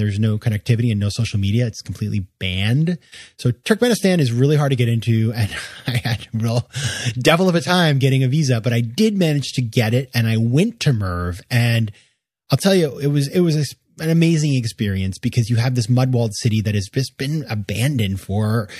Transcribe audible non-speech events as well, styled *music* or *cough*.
there's no connectivity and no social media. It's completely banned. So Turkmenistan is really hard to get into. And *laughs* I had a real devil of a time getting a visa, but I did manage to get it. And I went to MERV and I'll tell you, it was it was a, an amazing experience because you have this mud-walled city that has just been abandoned for